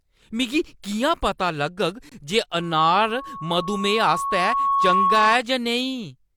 मिगी किʼयां पता लग्गग जे अनार मधुमेह आस्तै चंगा ऐ जां नेईं?